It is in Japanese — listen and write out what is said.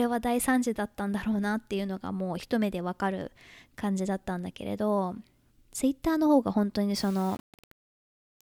れは大惨事だったんだろうなっていうのがもう一目でわかる感じだったんだけれどツイッターの方が本当にその、